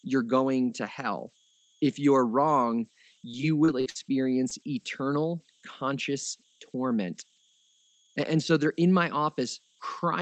you're going to hell. If you're wrong, you will experience eternal conscious torment. And so they're in my office